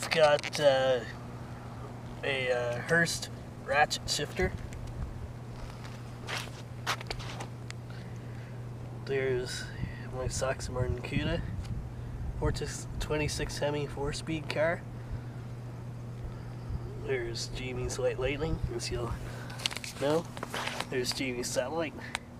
got uh, a uh, Hurst ratchet shifter. There's my Sox Martin Cuda 426 Hemi 4-speed car. There's Jamie's White Lightning, as you'll know. There's Jamie's Satellite.